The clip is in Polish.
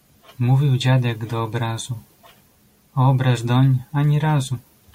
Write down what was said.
Mówił dziadek do obrazu, a obraz doń ani razu.